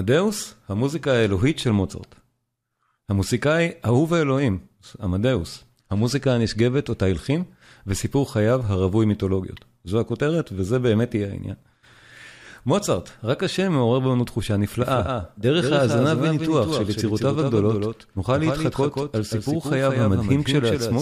עמדאוס, אה, המוזיקה האלוהית של מוצרט. המוסיקאי אהוב האלוהים, עמדאוס. המוזיקה הנשגבת אותה הלחין, וסיפור חייו הרווי מיתולוגיות. זו הכותרת, וזה באמת יהיה העניין. מוצרט, רק השם מעורר בנו תחושה נפלאה. דרך האזנה וניתוח של יצירותיו הגדולות, נוכל להתחקות על סיפור חייו המדהים כשלעצמו,